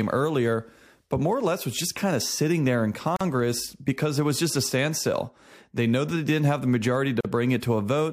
earlier, but more or less was just kind of sitting there in Congress because it was just a standstill. They know that they didn't have the majority to bring it to a vote.